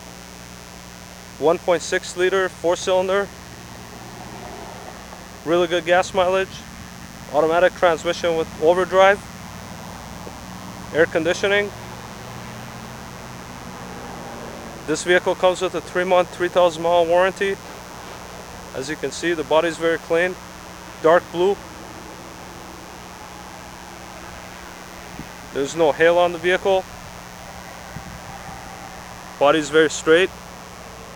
1.6 liter four-cylinder. Really good gas mileage. Automatic transmission with overdrive. Air conditioning. This vehicle comes with a three-month, 3,000 mile warranty. As you can see, the body's very clean. Dark blue. There's no hail on the vehicle. Body's very straight.